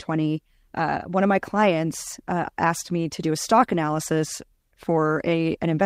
2020, uh, one of my clients uh, asked me to do a stock analysis for a an